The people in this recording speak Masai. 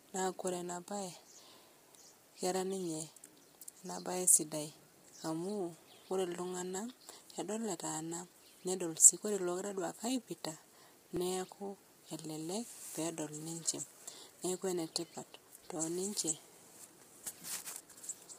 naa kore ana bai kera ninye ena bai sidai amu kore ltung'ana edol etaana nedol sii kore logiraa aipita neaku elelek pedol ninshe neaku netipat toninshe.